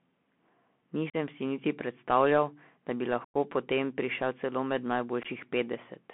Nisem si niti predstavljal, da bi lahko potem prišel celo med najboljših petdeset.